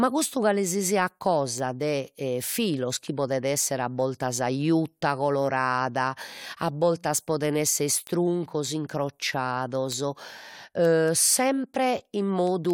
ma custu calesisiat cosa de 'e filos chi podes esser a bortas iuta colorada, a bortas poden esser truncos incrociados e sempre in modu